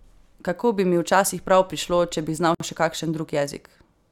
Kako bi mi včasih prav prišlo, če bi znal še kakšen drug jezik!